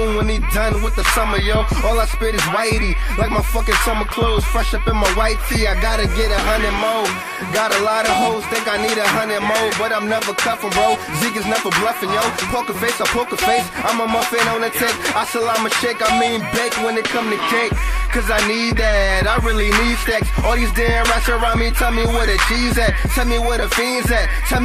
boom when he done with the summer, yo. All I spit is whitey, like my fucking summer clothes. Fresh up in my white tee, I gotta get a hundred more. Got a lot of hoes, think I need a hundred more, but I'm never cuffing, bro. Zig is never bluffing, yo. Poker face, I poker face. I'm a muffin on the tech. I salama shake, I mean bake when come to cake. Cause I need that, I really need stacks. All these damn rats around me, tell me where the cheese at. Tell me where the fiends at. Tell